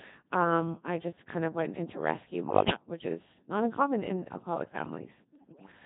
um, I just kind of went into rescue mode, which is not uncommon in alcoholic families. Mm-hmm.